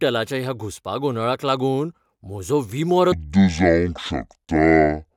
ह्या घुस्पागोंदळाक लागून म्हजो विमो रद्द जावंक शकता